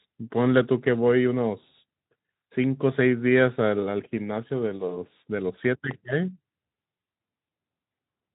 Ponle tú que voy unos cinco o seis días al, al gimnasio de los de los siete que hay.